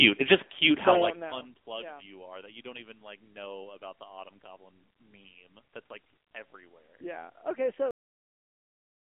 cute. It's just cute how like know. unplugged yeah. you are that you don't even like know about the Autumn Goblin meme that's like everywhere. Yeah. Okay. So,